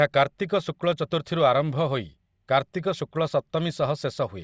କାର୍ତ୍ତିକ ଶୁକ୍ଲ ଚତୁର୍ଥୀରୁ ଆରମ୍ଭ ହୋଇ କାର୍ତ୍ତିକ ଶୁକ୍ଲ ସପ୍ତମୀ ସହ ଶେଷ ହୁଏ ।